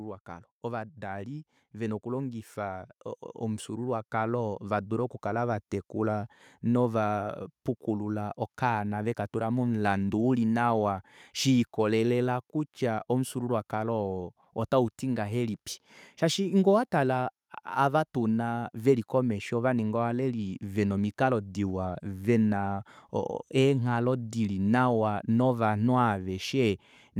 ovadali vena okulongifa omufyuululwakalo vadule okukala vatekula novapukulula okaana veka tula momulandu uli nawa shiikolela kutya omufyuululwakalo oo otauti ngahelipi shaashi ngowatale avatuna veli komesho vaninga omikalo vena eenghalo dili nawa novanhu aaveshe